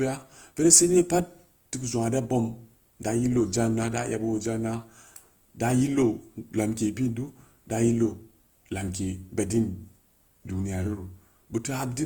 obeya veneb se nere pat teu keu zong aa da bom da yil ojana da yeb o jana da yil o lamke piindu da yil o lannke beden duniyaruu beu teu habdina